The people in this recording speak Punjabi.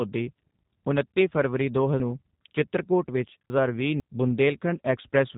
ਮੋਦੀ ਉਨੱਤੀ ਫਰਵਰੀ, ਦੋ ਹਜ਼ਾਰ ਵੀਹ ਨੂੰ ਚ੍ਰਿਤਕੂਟ ਵਿੱਚ ਬੁੰਦੇਲਖੰਡ ਐਕਸਪ੍ਰੈੱਸ